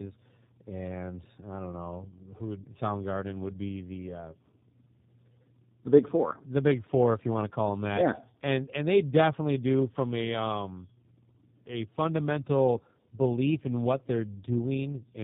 and I don't know who would Soundgarden would be the uh, the big four, the big four, if you want to call them that. Yeah, and and they definitely do from a um, a fundamental belief in what they're doing